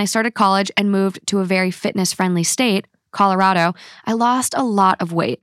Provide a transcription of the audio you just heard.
I started college and moved to a very fitness friendly state, Colorado, I lost a lot of weight.